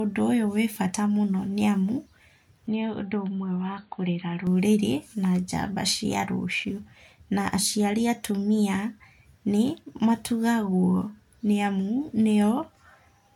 ũyũ wĩ bata mũno nĩ amu nĩ ũndũ ũmwe wa kũrera rũrĩrĩ na njamba cia rũciũ, na aciari a atumia, nĩ matugagwo nĩ amu nĩo